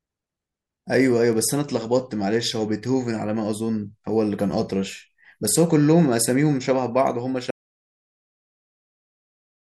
ايوه ايوه بس انا اتلخبطت معلش هو بيتهوفن على ما اظن هو اللي كان اطرش بس هو كلهم اساميهم شبه بعض هم شبه